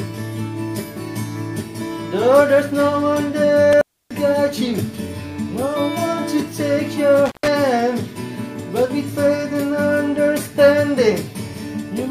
No, there's no one there guide you, no one to take your hand. But with faith and understanding, you